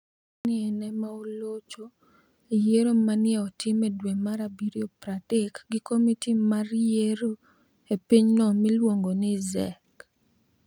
nii eni ema olocho e yiero ma ni e otim dwe mar abiryo 30 gi komiti mar yiero e piny no miluonigo nii ZEC.